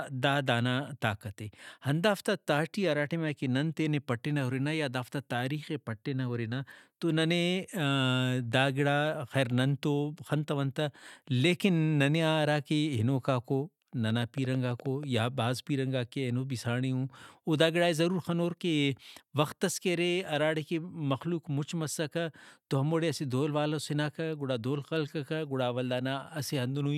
دا دانا طاقت اے ۔ہندافتا تہٹی ہراٹائما کہ نن تینے پٹنہ ہُرنہ یا دافتا تاریخے پٹنہ ہُرنہ تو ننے دا گڑا خیر نن تو خنتون تہ لیکن ننے آ ہراکہ ہنوکاکو ننا پیرنگاکو یا بھاز پیرنگاک کہ اینو بھی ساڑی او او دا گڑائے ضرور خنور کہ وختس کہ ہراڑے کہ مخلوق مُچ مسکہ تو ہموڑے اسہ دھول والوس ہناکہ گڑا دھول خلککہ گڑآ ولدانا اسہ ہندنو